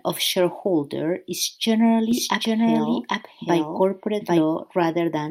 of "shareholder" is generally upheld by corporate law rather than